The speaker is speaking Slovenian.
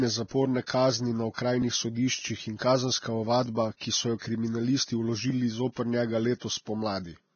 zaporne kazni na okrajnih sodiščih in kazenska ovadba, ki so jo kriminalisti vložili zoper njega letos spomladi.